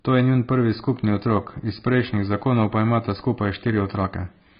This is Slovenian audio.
To je njun prvi skupni otrok, iz prejšnjih zakonov pa imata skupaj štiri otroke.